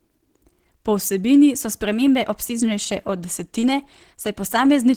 Po vsebini so spremembe obsežnejše od desetine, saj posamezni